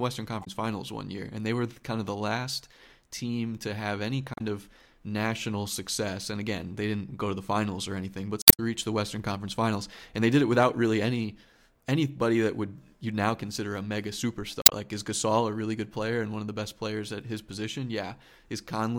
Western Conference Finals one year and they were kind of the last team to have any kind of national success. And again, they didn't go to the finals or anything, but reach the Western Conference Finals, and they did it without really any anybody that would you now consider a mega superstar. Like is Gasol a really good player and one of the best players at his position? Yeah. Is Conley